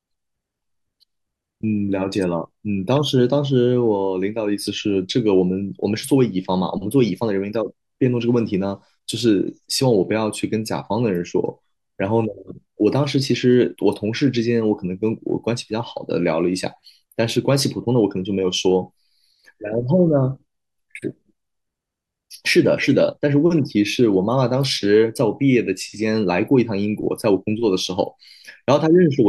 嗯，了解了。嗯，当时当时我领导的意思是，这个我们我们是作为乙方嘛，我们作为乙方的人员要辩论这个问题呢，就是希望我不要去跟甲方的人说。然后呢，我当时其实我同事之间，我可能跟我关系比较好的聊了一下，但是关系普通的我可能就没有说。然后呢，是的，是的，但是问题是我妈妈当时在我毕业的期间来过一趟英国，在我工作的时候，然后她认识我